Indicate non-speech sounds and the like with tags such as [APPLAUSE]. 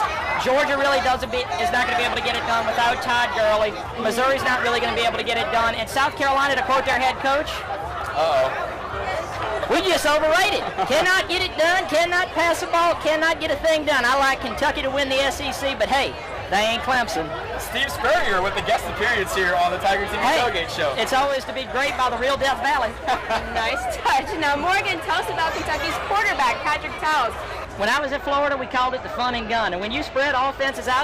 Georgia really doesn't be, is not going to be able to get it done without Todd Gurley. Missouri's not really going to be able to get it done. And South Carolina, to quote their head coach, uh oh we just overrated. cannot get it done, cannot pass the ball, cannot get a thing done. I like Kentucky to win the SEC, but hey, they ain't Clemson. Steve Spurrier with the guest appearance here on the Tiger TV hey, Tailgate Show. It's always to be great by the real Death Valley. [LAUGHS] nice touch. Now, Morgan, tell us about Kentucky's quarterback, Patrick Towles. When I was in Florida, we called it the fun and gun. And when you spread offenses out